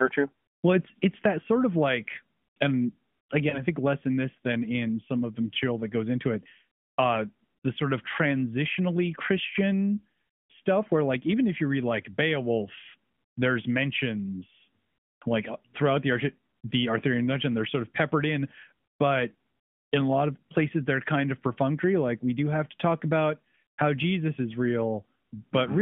virtue. Well, it's it's that sort of like and again, think less in this than in some of the material that goes into it. Uh, the sort of transitionally Christian stuff, where like even if you read like Beowulf, there's mentions like uh, throughout the the Arthurian legend, they're sort of peppered in, but in a lot of places they're kind of perfunctory. Like we do have to talk about how Jesus is real, but mm-hmm.